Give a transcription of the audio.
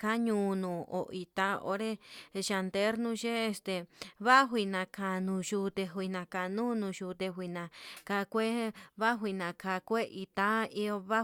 ñuñu tá onre ndayerno yee, este huajuina nanuchute njuina kanunu yute njuina ka'a kue vajuina kakue itá